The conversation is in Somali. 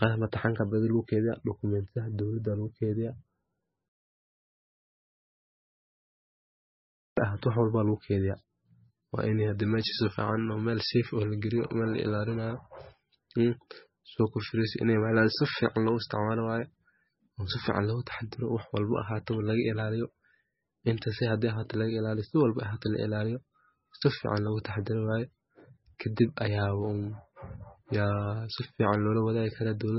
imtixaanka badi la keydiyo iyo documents meel la ilaalinayo. Waa in la geliyo si fiican, looga taxaddaro, si fiican loo ilaaliyo, lagana taxaddaro, si fiicanna loola wadaagi karaa